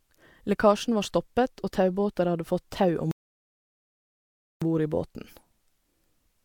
Lekkasjen var stoppet og taubåter hadde fått tau om bord i båten.